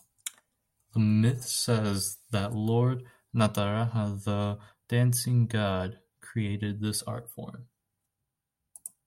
The myth says that Lord Nataraja, the Dancing God, created this art form.